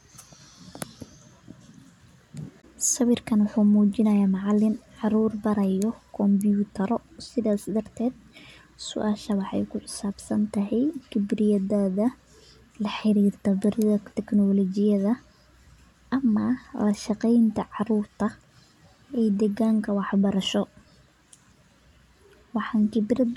Sawiirkaan wuxuu mujinaaya macalim caruur baraayo kompitara xariirka la xariirto khibrad